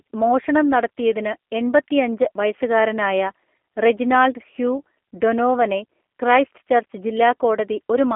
മോഷണം നടത്തിയതിന് എൺപത്തിയഞ്ച് വയസ്സുകാരനായ റെജിനാൾഡ് ഹ്യൂ ഡൊനോവനെ, ക്രൈസ്റ്റ് ചർച്ച് ജില്ലാ കോടതി ഒരു